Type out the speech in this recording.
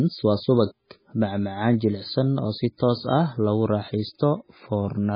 waa subag, macmacaan jilicsan oo si toos ah loogu raaxaysto foornada.